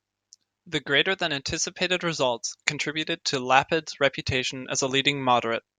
The greater than anticipated results contributed to Lapid's reputation as a leading moderate.